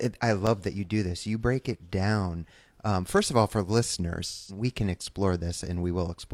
it, I love that you do this. You break it down. Um, first of all, for listeners, we can explore this and we will explore